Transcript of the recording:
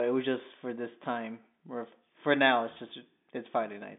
it was just for this time. Or for now, it's just it's Friday nights.